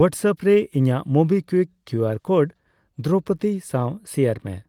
WhatsApp ᱨᱮ ᱤᱧᱟᱜ MobiKwik QR code Droupadi ᱥᱟᱣ ᱥᱮᱭᱟᱨ ᱢᱮ ᱾